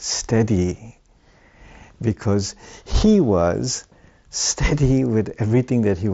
Steady because he was steady with everything that he